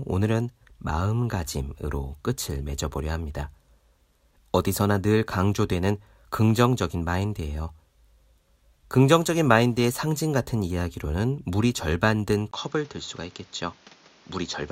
오늘은 마음가짐으로 끝을 맺어보려 합니다. 어디서나 늘 강조되는 긍정적인 마인드예요. 긍정적인 마인드의 상징 같은 이야기로는 물이 절반 든 컵을 들 수가 있겠죠. 물이